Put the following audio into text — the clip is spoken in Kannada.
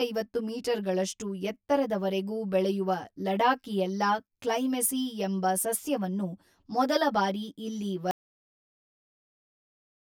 ಮೀಟರ್‌ಗಳಷ್ಟು ಎತ್ತರದವರೆಗೂ ಬೆಳೆಯುವ ಲಡಾಕಿಯೆಲ್ಲಾ ಕ್ಲೈಮೆಸಿ ಎಂಬ ಸಸ್ಯವನ್ನು ಮೊದಲ ಬಾರಿ ಇಲ್ಲಿ ಪ್ರದೇಶದ